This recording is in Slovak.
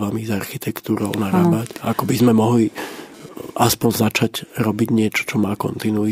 s architektúrou narábať, ano. ako by sme mohli aspoň začať robiť niečo, čo má kontinuitu.